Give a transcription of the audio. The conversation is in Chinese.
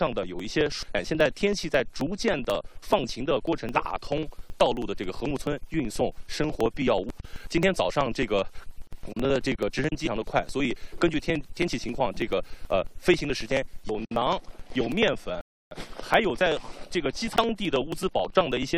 上的有一些。现在天气在逐渐的放晴的过程打通道路的这个和睦村运送生活必要物。今天早上这个我们的这个直升机非常的快，所以根据天天气情况，这个呃飞行的时间有馕，有面粉，还有在。这个机舱地的物资保障的一些